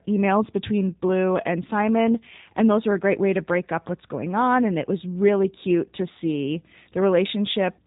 emails between Blue and Simon. And those were a great way to break up what's going on. And it was really cute to see the relationship